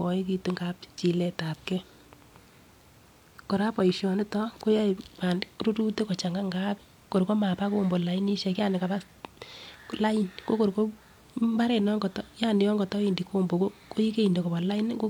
mogoekitun ngap chiletabgee . Koraa boishoniton koyoe pandek rurutik kochanga ngap kor komaba kombo lainishek yani kor kokaba lain kokor ko imbaret nokoto yani yon koto wendii kombo ko yekende koba lin ko